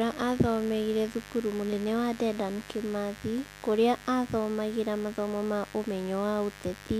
athomeĩre thukuru mũnene wa Dedan Kimathi kũrĩa athomagira ,athomo ma umenyo wa uteti